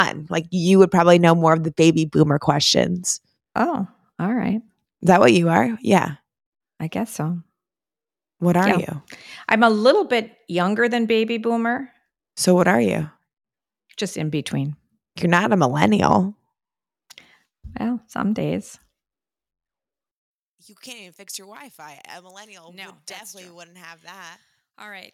fun. Like you would probably know more of the baby boomer questions. Oh, all right. Is that what you are? Yeah. I guess so. What are yeah. you? I'm a little bit younger than baby boomer. So what are you? Just in between. You're not a millennial. Well, some days you can't even fix your Wi-Fi. A millennial no, would definitely wouldn't have that. All right.